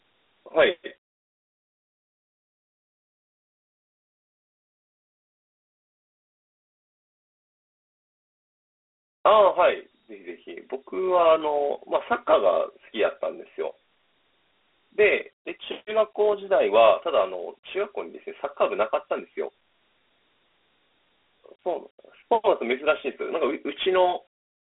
はい。ああ、はい。ぜひぜひ。僕は、あの、まあ、サッカーが好きやったんですよ。で、で、中学校時代は、ただ、あの、中学校にですね、サッカー部なかったんですよ。そう、そうなんですよ。珍しいんですよ。なんかう、うちの、そ